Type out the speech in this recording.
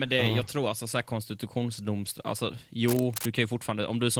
men det, ja. Jag tror alltså så här konstitutionsdomstol, alltså jo, du kan ju fortfarande, om du som